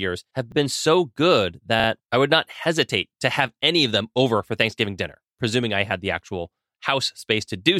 years have been so good that I would not hesitate to have any of them over for Thanksgiving dinner, presuming I had the actual house space to do